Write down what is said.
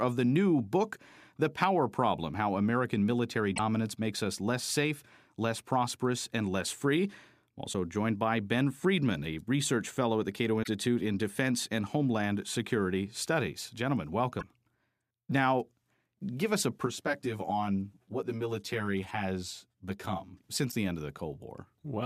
of the new book, The Power Problem How American Military Dominance Makes Us Less Safe, Less Prosperous, and Less Free. I'm also joined by Ben Friedman, a research fellow at the Cato Institute in Defense and Homeland Security Studies. Gentlemen, welcome. Now, give us a perspective on what the military has become since the end of the Cold War. Well,